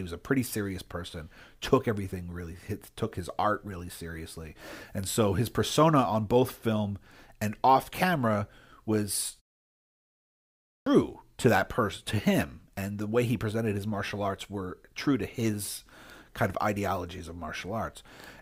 was a pretty serious person. Took everything really took his art really seriously, and so his persona on both film and off camera was true to that person, to him, and the way he presented his martial arts were true to his kind of ideologies of martial arts.